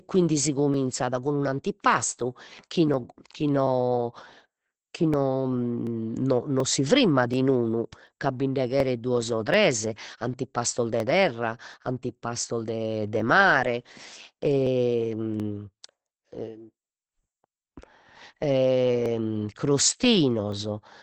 quindi si cominzat cun d'un'antipastu chi no chi no chi no no non si frimmat in unu ca binde cheret duos o tres, antipastos de terra, antipastos de de mare e crostinos,